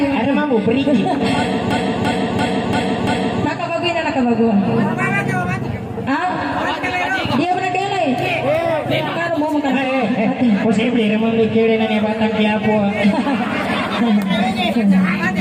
perigi. Nakabaguin na nakabago. Ah? Dia pernah kelay. Karo mo mga. Posible ramon ni kire na ni batang kiapo.